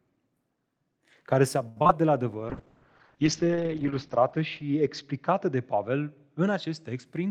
care se abat de la adevăr, este ilustrată și explicată de Pavel în acest text prin